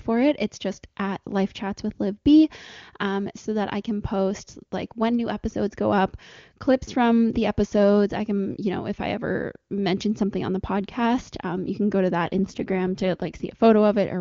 for it. It's just at Life Chats with Liv B, um, so that I can post like when new episodes go up, clips from the episodes. I can, you know, if I ever mention something on the podcast, um, you can go to that Instagram to like see a photo of it or